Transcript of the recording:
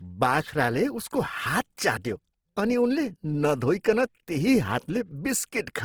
बाख्राले उसको हात चाट्यो अनि उनले नधोइनकन त्यही हातले बिस्किट